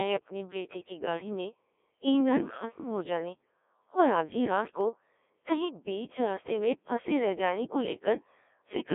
میں اپنے بیٹے کی گاڑی میں ایندھن ختم ہو جانے اور آدھی رات کو کہیں بیچ راستے میں پھنسے رہ جانے کو لے کر فکر